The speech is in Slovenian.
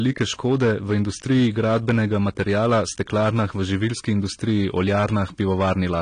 velike škode, v industriji gradbenega materiala, steklarnah, v živilski industriji, oljarnah, pivovarni